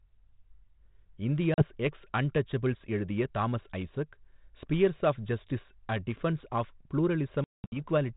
India's ex untouchables எழுதிய Thomas Isaac spheres of justice a defence of pluralism and equality